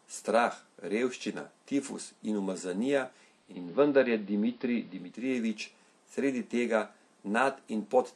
strah, revščina, tifus in umazanija, in vendar je Dmitrij Dmitrijevič sredi tega, nad in pod